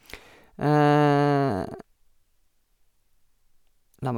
La